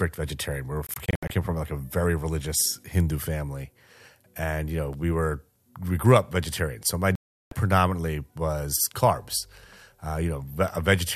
strict vegetarian. We were, came, I came from like a very religious Hindu family, and you know, we were we grew up vegetarian, so my predominantly was carbs. Uh, you know, a vegetarian